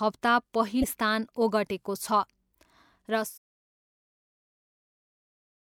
हप्ता पहिलो स्थान ओगटेको छ र समग्र सङ्ग्रह पन्ध्र सय करोडभन्दा